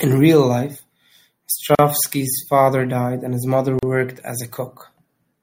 In real life, Ostrovsky's father died, and his mother worked as a cook.